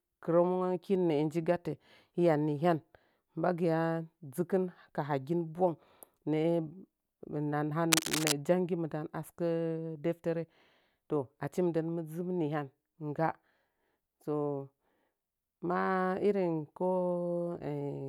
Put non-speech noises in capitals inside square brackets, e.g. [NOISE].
kɨramogingakin nə nji gatə biya nihyan mbagɨya dzɨkɨn ka hagtu bwang nə nanahə ndd jangi mindən a stiko deftere to achi mɨndon mɨ dzɨm nihyan ngga so ma irin ko [HESITATION]